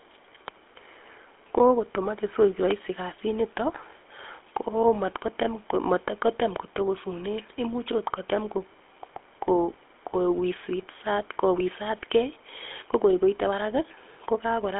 ko koto moche sikoik roisi kasit niton ko matkotem matkotem kotokosunen imuch ot kotem ko kowiswis kowisatgee ko kor koite barak